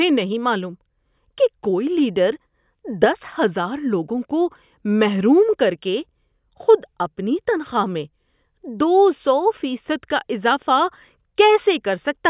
نہیں معلوم کہ کوئی لیڈر دس ہزار لوگوں کو محروم کرکے خود اپنی تنخواہ میں دو سو فیصد کا اضافہ کیسے کر سکتا